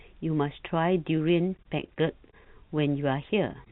YOU must Try Durian Pengat when YOU Are here